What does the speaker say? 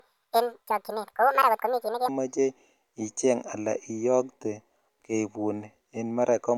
en chokchinet kou mara kit komi kit nekemoche icheng aliyote jeibun en mara